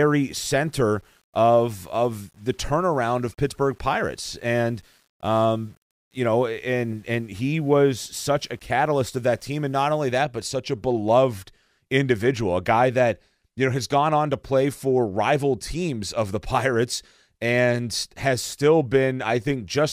very center of of the turnaround of Pittsburgh Pirates, and um, you know, and and he was such a catalyst of that team, and not only that, but such a beloved individual, a guy that you know has gone on to play for rival teams of the Pirates and has still been, I think, just